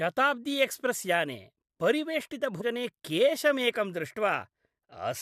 Shatabdi express याने परिवेष्टितभोजने केशमेकं दृष्ट्वा